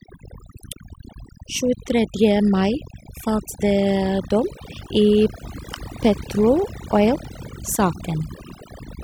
23. mai falt det dom i Petro Oil-saken.